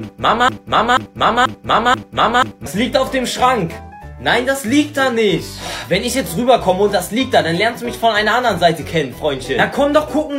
Mama? Das liegt auf dem Schrank. Nein, das liegt da nicht. Wenn ich jetzt rüberkomme und das liegt da, dann lernst du mich von einer anderen Seite kennen, Freundchen. Na komm doch gucken,